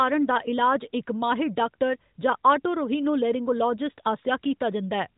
कारण दा ईलाज इक माहिर डाक्टर जां आटोरहिनो लेरिंगोलोजिस्ट आसेआ कीता जंदा ऐ।